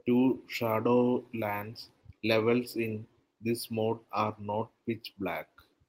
two Shadowlands levels in this mode are not pitch black.